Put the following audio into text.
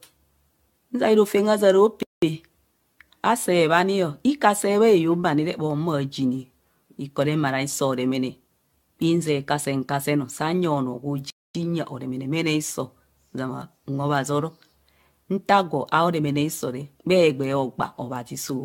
nzai rofem hazaro pee asee bhani o ikaa see bheyong ma ni re bho humo ayine o, ikoo remare aisoo remare inzee kasen kasen o. saa nye onoo gwo ji nye erememene hiso, ozama unwe othazi oro nta gwo au remene iso re bhe egbee ogba othazi soo